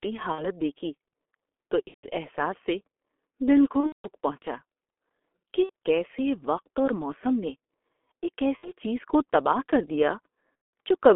حالت دیکھی تو احساس سے دل کو دکھ پہنچا کہ کیسے وقت اور موسم نے ایک ایسی چیز کو تباہ کر دیا جو